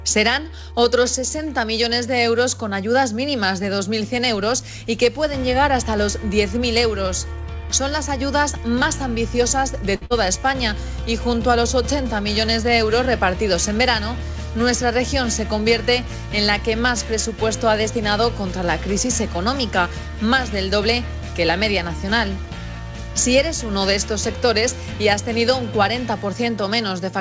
Serán otros 60 millones de euros con ayudas mínimas de 2.100 euros y que pueden llegar hasta los 10.000 euros. Son las ayudas más ambiciosas de toda España y junto a los 80 millones de euros repartidos en verano, nuestra región se convierte en la que más presupuesto ha destinado contra la crisis económica, más del doble que la media nacional. Si eres uno de estos sectores y has tenido un 40% menos de